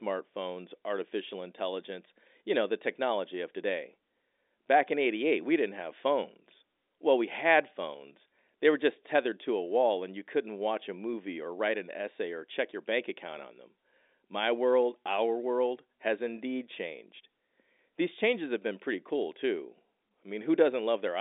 smartphones, artificial intelligence, you know, the technology of today. Back in 88, we didn't have phones. Well, we had phones. They were just tethered to a wall, and you couldn't watch a movie or write an essay or check your bank account on them. My world, our world, has indeed changed. These changes have been pretty cool, too. I mean, who doesn't love their